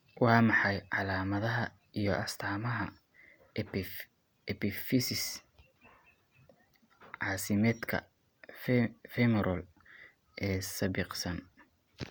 Waa maxay calaamadaha iyo astaamaha epiphysis caasimeedka femoral ee sibiqsan?